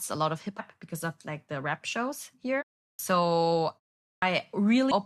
it's a lot of hip rap because of like the rap shows here. So I really open